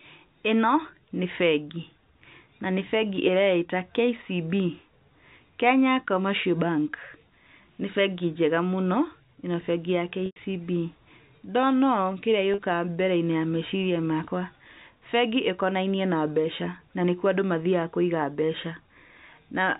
Ĩno nĩ bengi. Na nĩ bengi ireĩta KCB Kenya Commercial Bank nĩ bengi njega mũno ĩno bengi ya KCB. Ndona ũũ kĩrĩa gĩũkaga mbere-inĩ ya meciria makwa, bengi ĩkonainie na mbeca na nĩkuo andũ mathiaga kũiga mbeca. Na